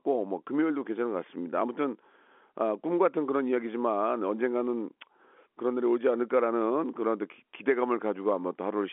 같고 뭐 금요일도 괜찮은 것 같습니다. 아무튼 아, 꿈 같은 그런 이야기지만 언젠가는 그런 날이 오지 않을까라는 그런 기, 대감을 가지고 한번 하루를